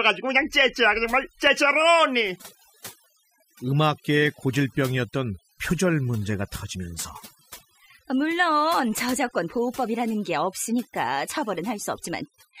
가지고 그냥 째째하게 정말 째째로니. 음악계의 고질병이었던 표절 문제가 터지면서 물론 저작권 보호법이라는 게 없으니까 처벌은 할 수 없지만